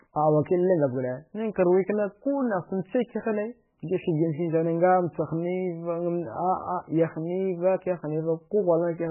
a awaki liling gabkaɗaya nghinka rwikana kunahcha mchai kihanai gidanska gidan chkinsane ngamcha hniva a iya hniva kiha hniva ko ghulnana